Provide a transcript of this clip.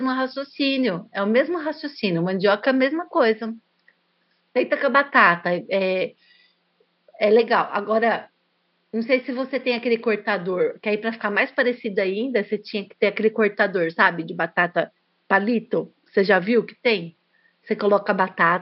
raciocínio. É o mesmo raciocínio. Mandioca é a mesma coisa. Feita com a batata. É, é legal. Agora. Não sei se você tem aquele cortador, que aí para ficar mais parecido ainda, você tinha que ter aquele cortador, sabe, de batata palito. Você já viu que tem? Você coloca a batata,